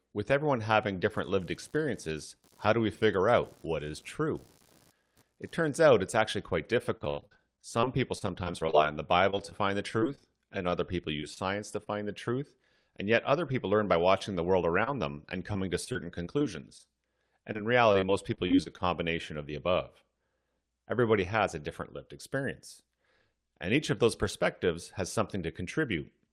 with everyone having different lived experiences, how do we figure out what is true? It turns out it's actually quite difficult. Some people sometimes rely on the Bible to find the truth, and other people use science to find the truth, and yet other people learn by watching the world around them and coming to certain conclusions. And in reality, most people use a combination of the above. Everybody has a different lived experience. And each of those perspectives has something to contribute.